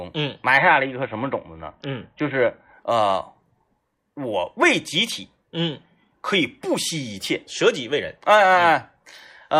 中，嗯，埋下了一颗什么种子呢？嗯，就是呃，我为集体，嗯，可以不惜一切，舍己为人。哎哎哎，